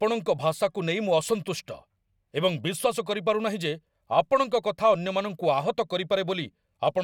ଆପଣଙ୍କ ଭାଷାକୁ ନେଇ ମୁଁ ଅସନ୍ତୁଷ୍ଟ, ଏବଂ ବିଶ୍ୱାସ କରିପାରୁନାହିଁ ଯେ ଆପଣଙ୍କ କଥା ଅନ୍ୟମାନଙ୍କୁ ଆହତ କରିପାରେ ବୋଲି ଆପଣ